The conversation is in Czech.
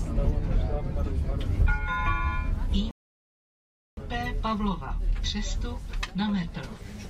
Pavlova. Přestup na metro.